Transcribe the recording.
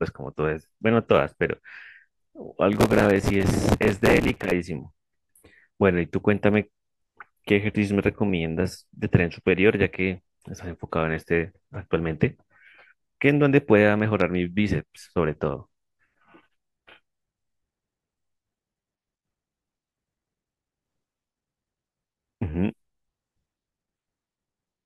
pues como todas, bueno, todas, pero algo grave sí es, es delicadísimo. Bueno, y tú cuéntame qué ejercicios me recomiendas de tren superior, ya que estás enfocado en este actualmente, que en donde pueda mejorar mis bíceps, sobre todo. Ujú,